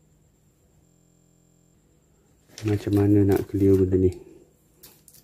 Macam mana nak clear benda ni